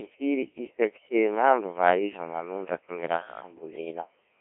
Impiry isaky herinandro va iha manondraky gny raha ambolenao?